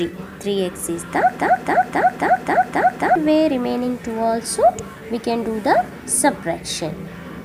3x is the way remaining 2 also, we can do the subtraction.